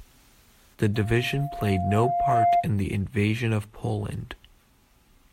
The division played no part in the invasion of Poland.